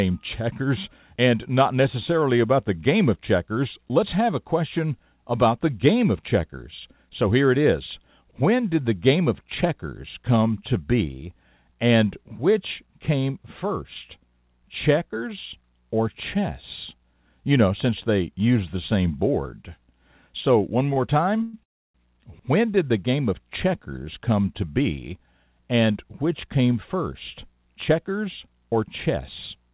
named Checkers and not necessarily about the game of checkers, let's have a question about the game of checkers. So here it is When did the game of checkers come to be, and which came first, checkers or chess? You know, since they use the same board. So, one more time when did the game of checkers come to be, and which came first? checkers, or chess?